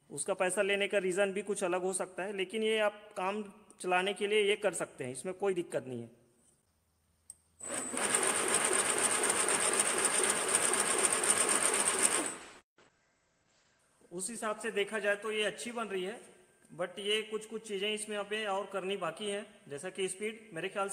उसका पैसा लेने का रीज़न भी कुछ अलग हो सकता है लेकिन ये आप काम चलाने के लिए ये कर सकते हैं इसमें कोई दिक्कत नहीं है उस हिसाब से देखा जाए तो ये अच्छी बन रही है बट ये कुछ कुछ चीज़ें इसमें यहाँ पे और करनी बाकी हैं जैसा कि स्पीड मेरे ख्याल